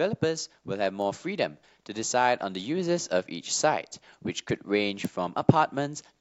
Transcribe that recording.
developers will have more freedom to decide on the uses of each site which could range from apartments